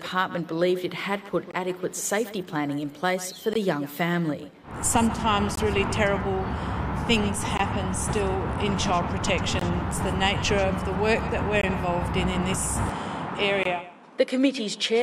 department believed it had put adequate safety planning in place for the young family. Sometimes really terrible things happen still in child protection. It's the nature of the work that we're involved in in this area. The committee's chairwoman